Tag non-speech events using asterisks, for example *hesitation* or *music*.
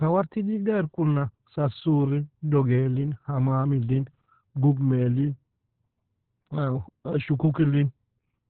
Kawartı digda irkuna, sasurin dogeylin hamamilin gugmelin *hesitation* shukukilin.